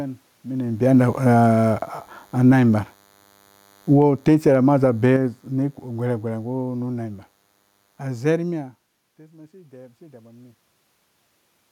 men na bibɛya anã mar gwo wu tei cire za beyi ni gwerha gwerha gu nã mar, azeya ri mihã atesmen asi deiwa ubo ni mi